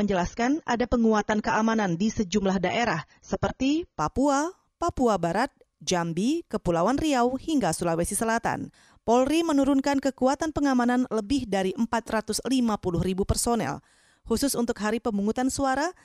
menjelaskan ada penguatan keamanan di sejumlah daerah seperti Papua, Papua Barat, Jambi, Kepulauan Riau, hingga Sulawesi Selatan. Polri menurunkan kekuatan pengamanan lebih dari 450 ribu personel. Khusus untuk hari pemungutan suara,